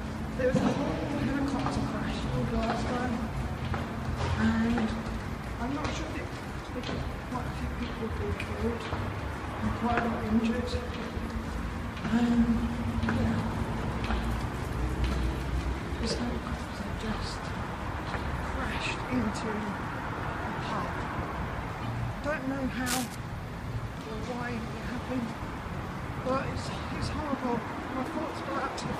Quite a few people have been killed and quite a lot injured. Um, yeah. This helicopter just crashed into a pub. Don't know how or why it happened, but it's, it's horrible. My thoughts go out to the